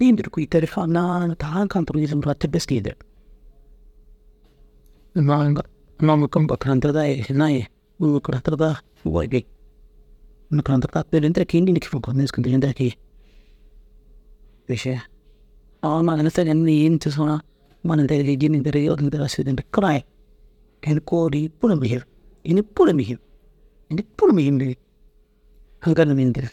nii nturu kui terig halnana te bes geentirig. unnu karantir dayi tere ini tira kii înni kii šiša au amma ginna te ginna yêeni tigisoo na kara aiini buru muhim ini kôoli ini buru muhim ini buru muhim dige aŋkal numa dîli